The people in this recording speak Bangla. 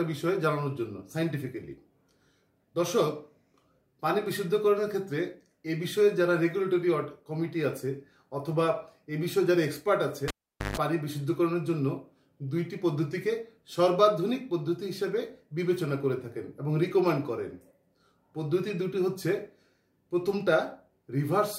বিষয়ে জানানোর জন্য সাইন্টিফিক্যালি দর্শক পানি বিশুদ্ধকরণের ক্ষেত্রে এ বিষয়ে যারা রেগুলেটরি কমিটি আছে অথবা এ বিষয়ে যারা এক্সপার্ট আছে পানি বিশুদ্ধকরণের জন্য দুইটি পদ্ধতিকে সর্বাধুনিক পদ্ধতি হিসেবে বিবেচনা করে থাকেন এবং রিকমেন্ড করেন পদ্ধতি দুটি হচ্ছে প্রথমটা রিভার্স